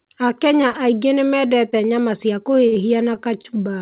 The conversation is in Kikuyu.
Akenya aingĩ nĩ mendete nyama cia kũhĩhia na kachumbari.